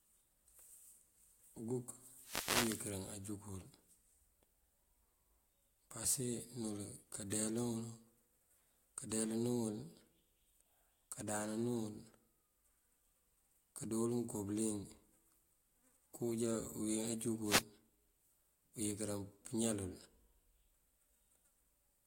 Uguk ajá uyinkërin ajugul pasin nël kandeelani wël, kandáananu wël, kandoolun koo bëliyëng kowun já uwín ajugul unyinkërin pëëñalël.